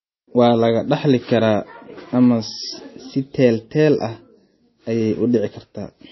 Waa laga dhaxli karaa ama si teel-teel ah ayey u dhici kartaa.